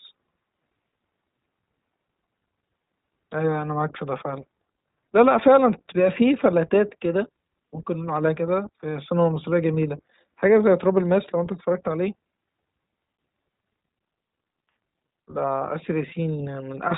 ايوه انا معاك في ده فعلا لا لا فعلا بتبقى فيه فلاتات كده ممكن نقول عليها كده في السينما المصرية جميلة حاجة زي تراب الماس لو انت اتفرجت عليه لا آسر ياسين من